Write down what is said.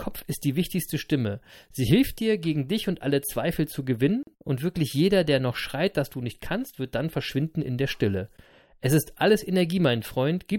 Kopf ist die wichtigste Stimme. Sie hilft dir, gegen dich und alle Zweifel zu gewinnen, und wirklich jeder, der noch schreit, dass du nicht kannst, wird dann verschwinden in der Stille. Es ist alles Energie, mein Freund, gib